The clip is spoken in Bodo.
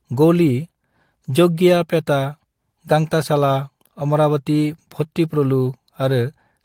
गोली, जग्गियाहपेटा, गंताशाला, अमरावति भट्टीप्रोलु ​​आरो